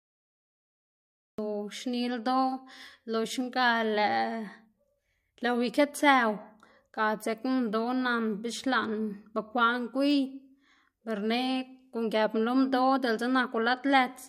xni ldoꞌ loxna ga lëꞌ lëꞌwu iketsëw ga dzekna minndoꞌ nan be xlaꞌn bokwaꞌn gwiy per neꞌg guꞌn gëpná lo minndoꞌ diꞌltse naku lad lëts